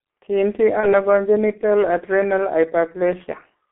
Kiinti congenital adrenal hyperplasia?